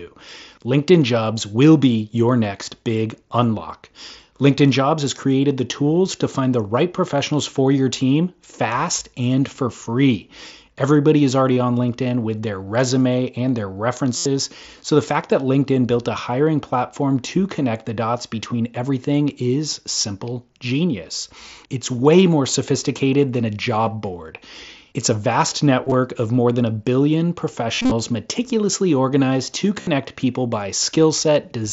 LinkedIn jobs will be your next big unlock. LinkedIn Jobs has created the tools to find the right professionals for your team fast and for free. Everybody is already on LinkedIn with their resume and their references. So the fact that LinkedIn built a hiring platform to connect the dots between everything is simple genius. It's way more sophisticated than a job board. It's a vast network of more than a billion professionals meticulously organized to connect people by skill set,